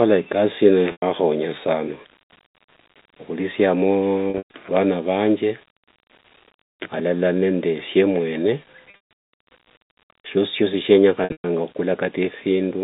ikasi ino yahahonya saana, hurisiamo vana vanje alala nende esye mwene, shiosishiosi syenyehananga hukula kata efindu